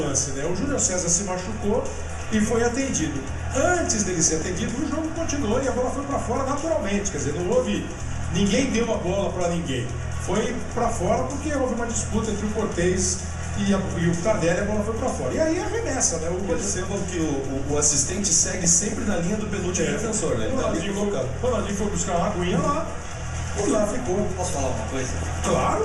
lance, né? O Júnior César se machucou e foi atendido. Antes dele ser atendido, o jogo continuou e a bola foi para fora naturalmente. Quer dizer, não houve. Ninguém deu a bola para ninguém foi para fora porque houve uma disputa entre o Cortez e, a, e o Tardelli, a bola foi para fora. E aí arremessa, né? O Percebam é. que o, o, assistente segue sempre na linha do penúltimo é. defensor, né? Ronaldinho, tá foi, Ronaldinho foi buscar uma aguinha lá, e lá ficou. Posso falar uma coisa? Claro,